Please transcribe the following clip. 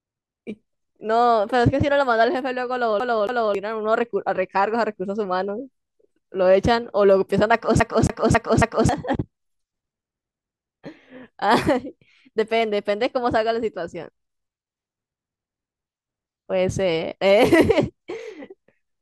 Y- No, pero es que si no lo manda al jefe, luego lo, tiran uno a, recu- a recargos, a recursos humanos. Lo echan o lo empiezan a acosar. Ay, depende, depende de cómo salga la situación. Pues, eh, eh,